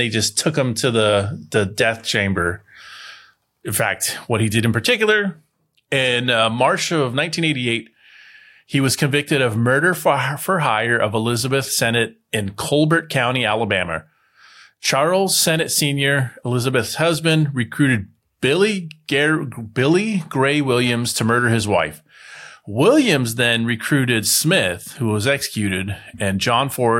They just took him to the the death chamber. In fact, what he did in particular in uh, March of 1988, he was convicted of murder for, for hire of Elizabeth Sennett in Colbert County, Alabama. Charles Sennett Sr., Elizabeth's husband, recruited Billy, Gar- Billy Gray Williams to murder his wife. Williams then recruited Smith, who was executed, and John Forrest